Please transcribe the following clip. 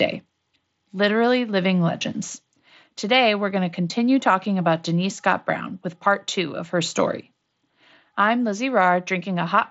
day. Literally living legends. Today, we're going to continue talking about Denise Scott Brown with part two of her story. I'm Lizi Raar, drinking a hot